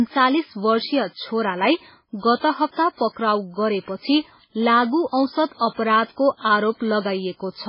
उन्चालिस वर्षीय छोरालाई गत हप्ता पक्राउ गरेपछि लागुऔषध अपराधको आरोप लगाइएको छ।